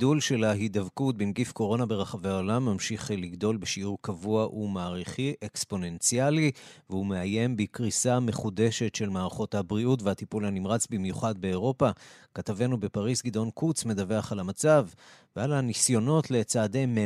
של ההידבקות בנגיף קורונה ברחבי העולם ממשיך לגדול בשיעור קבוע ומעריכי אקספוננציאלי, והוא מאיים בקריסה מחודשת של מערכות הבריאות והטיפול הנמרץ במיוחד באירופה. כתבנו בפריס גדעון קוץ מדווח על המצב ועל הניסיונות לצעדי מנע